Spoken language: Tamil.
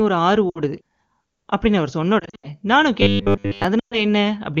ஒரு ஆறு ஓடுது அப்படின்னு அவர் சொன்ன உடனே நானும் கேள்விப்பட்டிருக்கேன் அதனால என்ன